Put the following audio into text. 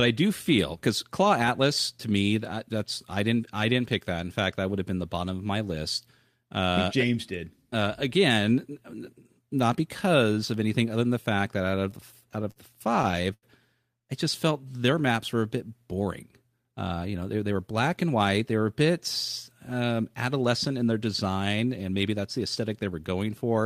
I do feel because Claw Atlas to me that, that's I didn't I didn't pick that. In fact, that would have been the bottom of my list. Uh, James did uh, again, not because of anything other than the fact that out of the, out of the five, I just felt their maps were a bit boring. Uh, you know, they they were black and white. They were a bit um, adolescent in their design, and maybe that's the aesthetic they were going for.